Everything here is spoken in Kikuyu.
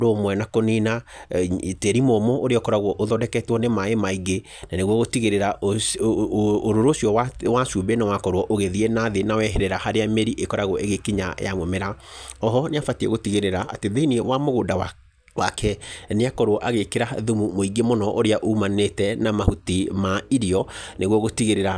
ũmwe na kũnina tĩĩri mũmũ ũrĩa ũkoragwo ũthondeketwo nĩ maaĩ maingĩ, na nĩguo gũtigĩrĩra ũrũrũ ũcio wa cumbĩ nĩ wakorwo ũgĩthiĩ na thĩ na weherera harĩa mĩri ĩkoragwo igĩkinya ya mũmera. Oho, nĩ abatiĩ gũtigĩrĩra atĩ thĩ-inĩ wa mũgũnda wake, nĩ akorwo agĩkĩra thumu mũingĩ mũno ũrĩa umanĩte na mahuti ma irio, nĩguo gũtigĩrĩra